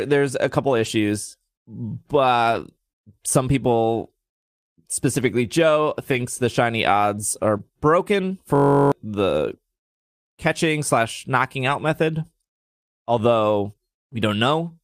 there's a couple issues, but some people, specifically Joe, thinks the shiny odds are broken for the catching slash knocking out method. Although we don't know